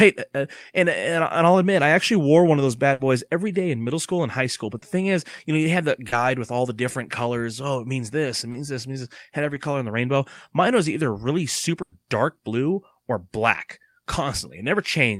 right? Uh, and, and and I'll admit, I actually wore one of those bad boys every day in middle school and high school. But the thing is, you know, you had that guide with all the different colors. Oh, it means this. It means this. It means this. Had every color in the rainbow. Mine was either really super dark blue or black constantly. It never changed.